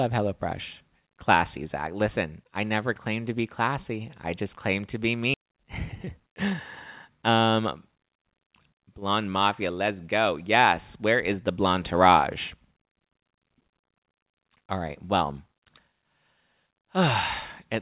love HelloFresh. Classy, Zack. Listen, I never claimed to be classy. I just claimed to be me. um, blonde mafia. Let's go. Yes. Where is the blonde tirage? All right. Well, at